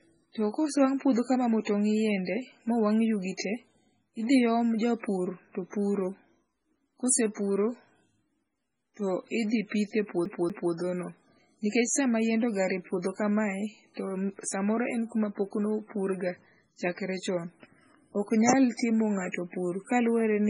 To kosewang' puodho kama motong' yiende mowang' yugi te, idhi om japur topuro. Kose puro, to idhi pithe puodho no. Nikech sama yiende ogar e puodho kamae to samoro en kuma pok no pur ga chakre chon. Ok nyal timo ng'ato puro kaluwore ni